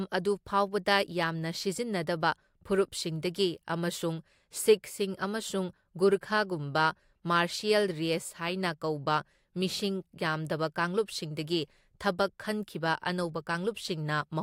ꯑꯗꯨꯐꯥꯎꯕꯗ ꯌꯥꯝꯅ ꯁꯤꯖꯤꯟꯅꯗꯕ ꯐꯨꯔꯨꯞꯁꯤꯡꯗꯒꯤ ꯑꯃꯁꯨꯡ ꯁꯤꯈꯁꯤꯡ ꯑꯃꯁꯨꯡ ꯒꯨꯔꯈꯥꯒꯨꯝꯕ ꯃꯥꯔꯁꯤꯌꯦꯜ ꯔꯦꯁ ꯍꯥꯏꯅ ꯀꯧꯕ ꯃꯤꯁꯤꯡ ꯌꯥꯝꯗꯕ ꯀꯥꯡꯂꯨꯞꯁꯤꯡꯗꯒꯤ ꯊꯕꯛ ꯈꯟꯈꯤꯕ ꯑꯅꯧꯕ ꯀꯥꯡꯂꯨꯞꯁꯤꯡꯅ